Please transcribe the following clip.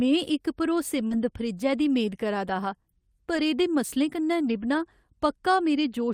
में इक भरोसेमंद फ्रिज्जै दी मेद करा दा हा, पर एह्दे मसलें कन्नै निभना पक्का मेरे जोश